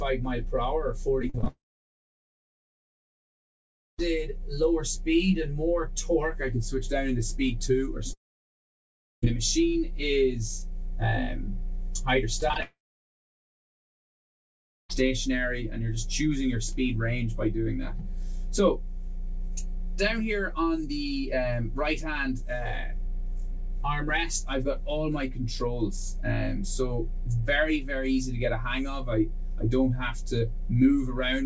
mile per hour or 40 kilometers wanted lower speed and more torque, I could switch down into speed two or speed the machine is um, hydrostatic, stationary and you're just choosing your speed range by doing that. So down here on the um, right hand uh, armrest, I've got all my controls. Um, so very, very easy to get a hang of. I, I don't have to move around